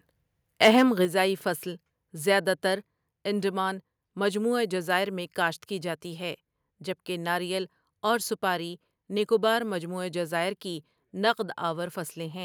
اہم غذائی فصل، زیادہ تر انڈمان مجموعۂ جزائر میں کاشت کی جاتی ہے، جبکہ ناریل اور سپاری نیکوبار مجموعۂ جزائر کی نقد آور فصلیں ہیں۔